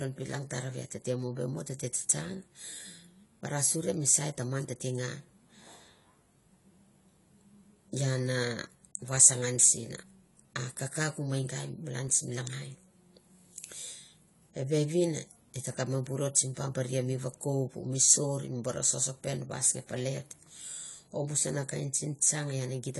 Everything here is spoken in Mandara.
pilan tarave, tete mo be mo. tete tsatsang varasori misa e taman tete nga ian na vasangan sen. A kakuk me gai malan sim langai. e vevin e ta kap ba bur oit sim bambaria mi vakou, mi soir mi boros sosopen, was nge pelet o bu sana kain tsengtsang e geit